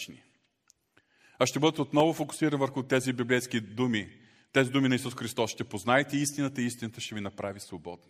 А ще бъдат отново фокусирани върху тези библейски думи, тези думи на Исус Христос. Ще познаете истината и истината ще ви направи свободни.